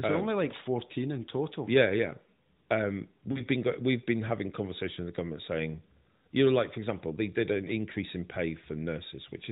Is um, there only like fourteen in total? Yeah, yeah. Um, we've been got, we've been having conversations with the government saying, you know, like for example, they did an increase in pay for nurses, which